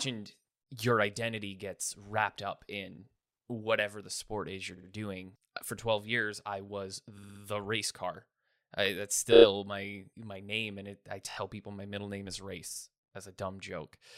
mentioned your identity gets wrapped up in whatever the sport is you're doing. For 12 years, I was the race car. I, that's still my my name, and it, I tell people my middle name is Race as a dumb joke.